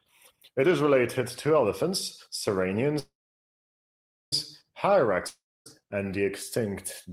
It is related to elephants, sirenians, hyraxes and the extinct